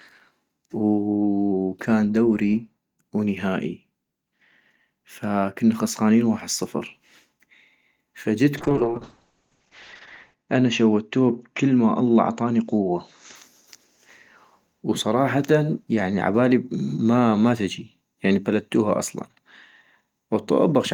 وكان دوري ونهائي - فكنا خسغانين واحد صفر - جت كرة أنا شوتوها بكل ما الله عطاني قوة ، وبصراحة عبالي ما تجي يعني بلتوها اصلا - وطب اغشع